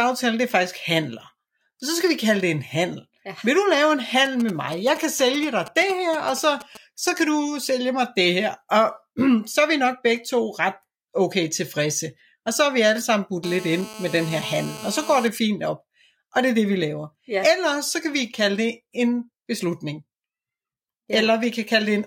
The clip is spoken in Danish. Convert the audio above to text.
aftaler, det er faktisk handler. så skal vi kalde det en handel. Ja. Vil du lave en handel med mig? Jeg kan sælge dig det her, og så, så kan du sælge mig det her. Og så er vi nok begge to ret okay tilfredse. Og så er vi alle sammen budt lidt ind med den her handel. Og så går det fint op. Og det er det, vi laver. Ja. Ellers så kan vi kalde det en beslutning. Ja. Eller vi kan kalde det en